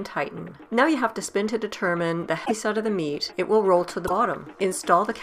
tighten. Now you have to spin to determine the heavy side of the meat. It will roll to the bottom. Install the